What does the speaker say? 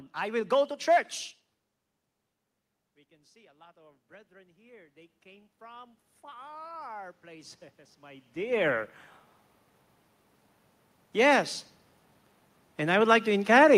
I will go to church. We can see a lot of brethren here. They came from far places, my dear. Yes. And I would like to encourage